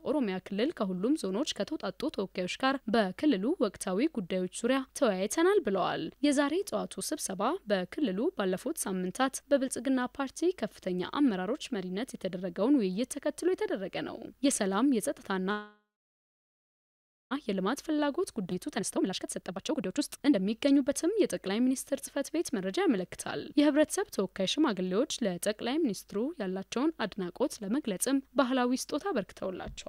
ከኦሮሚያ ክልል ከሁሉም ዞኖች ከተውጣጡ ተወካዮች ጋር በክልሉ ወቅታዊ ጉዳዮች ዙሪያ ተወያይተናል ብለዋል። የዛሬ ጠዋቱ ስብሰባ በክልሉ ባለፉት ሳምንታት በብልጽግና ፓርቲ ከፍተኛ አመራሮች መሪነት የተደረገውን ውይይት ተከትሎ የተደረገ ነው። የሰላም የጸጥታና የልማት ፍላጎት ጉዳዮች በውይይቱ ተነስተው ምላሽ ከተሰጠባቸው ጉዳዮች ውስጥ እንደሚገኙበትም የጠቅላይ ሚኒስትር ጽህፈት ቤት መረጃ ያመለክታል። የህብረተሰብ ተወካይ ሽማግሌዎች ለጠቅላይ ሚኒስትሩ ያላቸውን አድናቆት ለመግለጽም ባህላዊ ስጦታ አበርክተውላቸዋል።